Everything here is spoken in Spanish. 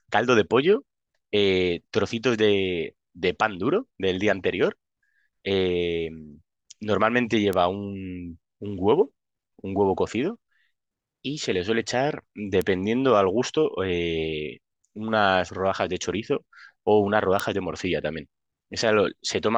caldo de pollo, eh, trocitos de, de pan duro del día anterior. eh, normalmente lleva un, un huevo, un huevo cocido, y se le suele echar, dependiendo al gusto, eh, unas rodajas de chorizo o unas rodajas de morcilla también. Esa lo- se toma